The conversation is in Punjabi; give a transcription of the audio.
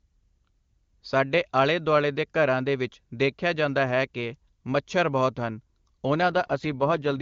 ਸਾਡੇ ਆਲ਼ੇ ਦੁਆਲ਼ੇ ਦੇ ਘਰਾਂ ਦੇ ਵਿੱਚ ਦੇਖਿਆ ਜਾਂਦਾ ਹੈ ਕਿ ਮੱਛਰ ਬਹੁਤ ਹਨ, ਉਹਨਾਂ ਦਾ ਅਸੀਂ ਬਹੁਤ ਜਲਦੀ